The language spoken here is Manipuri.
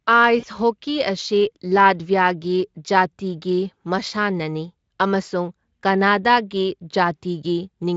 ꯑꯥꯏꯁ ꯍꯣꯀꯤ ꯑꯁꯤ ꯂꯥꯠꯚ꯭ꯌꯥꯒꯤ ꯖꯥꯇꯤꯒꯤ ꯃꯁꯥꯟꯅꯅꯤ ꯑꯃꯁꯨꯡ ꯀꯅꯥꯗꯥꯒꯤ ꯖꯥꯇꯤꯒꯤ